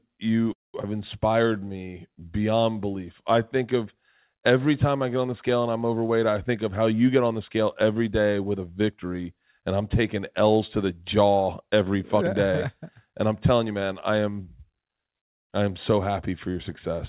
you have inspired me beyond belief. I think of every time I get on the scale and I'm overweight, I think of how you get on the scale every day with a victory, and I'm taking L's to the jaw every fucking day. and I'm telling you, man, I am I am so happy for your success.